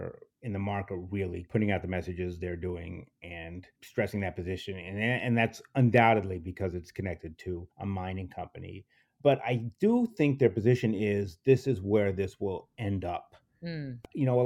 in the market really putting out the messages they're doing and stressing that position. And, and that's undoubtedly because it's connected to a mining company. But I do think their position is this is where this will end up Mm. You know, a